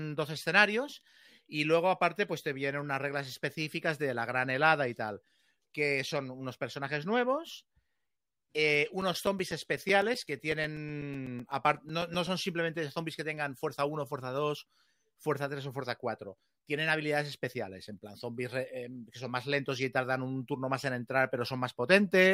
dos escenarios, y luego aparte pues te vienen unas reglas específicas de la gran helada y tal, que son unos personajes nuevos, eh, unos zombies especiales que tienen, no, no, son simplemente zombies que tengan fuerza 1, fuerza 2, fuerza 3 o fuerza 4, tienen habilidades especiales, en plan zombies eh, que son más lentos y tardan un turno más en entrar pero son más potentes,